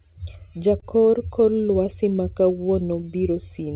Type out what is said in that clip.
Jakor kor lwasi mar kawuono biro Sindo.